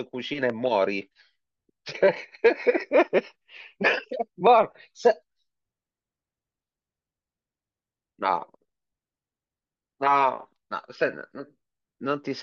in cucina e muori. Buono. Se- No, no, no, se- non ti